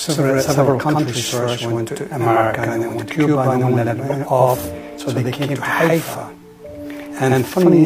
several, several countries first, went to America and then went to Cuba and they wouldn't let them off, so they came to Haifa and funny